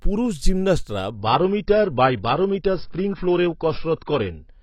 পুরুষ জিমন্যাস্টরা বারো মিটার বাই বারো মিটার স্প্রিং ফ্লোরেও কসরত করেন।